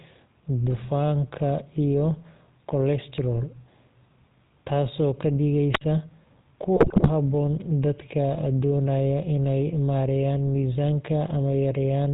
dufanka iyo cholesterol-ka, taasoo ka dhigaysa kuwo ku habboon dadka doonaya inay maareeyaan miisaanka ama yareeyaan